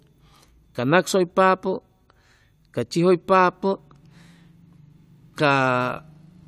ca nacsʉypapʉ ca chijʉypapʉ ca